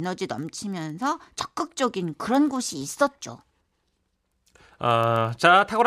에너지 넘치면서 적극적인 그런 곳이 있었죠. 아, 자, 탁월한